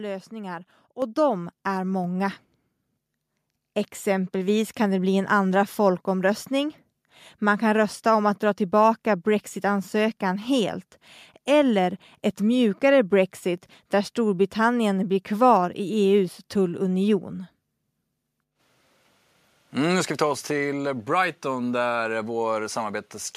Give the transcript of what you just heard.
lösningar och de är många. Exempelvis kan det bli en andra folkomröstning. Man kan rösta om att dra tillbaka brexitansökan helt eller ett mjukare brexit där Storbritannien blir kvar i EUs tullunion. Mm, nu ska vi ta oss till Brighton där vår samarbetskanal